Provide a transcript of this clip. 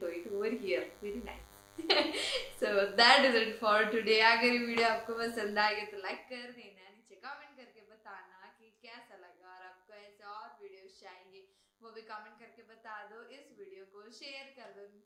to it over here very nice so that is it for today अगर ये video आपको पसंद आएगी तो लाइक कर देना नीचे कमेंट करके बताना कि कैसा लगा और आपको ऐसे और वीडियोस चाहिए वो भी कमेंट करके बता दो इस वीडियो को शेयर कर दो